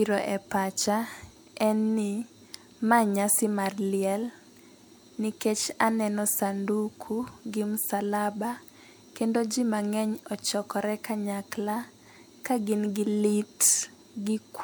e pacha en ni ma nyasi mar liel nikech aneno sanduku gi msalaba kendo jii mang'eny ochokore kanyakla ka gin gi lit gi